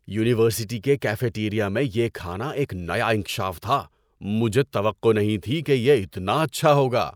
University کے cafeteria میں یہ کھانا ایک نیا انکشاف تھا۔ مجھے توقع نہیں تھی کہ یہ اتنا اچھا ہوگا۔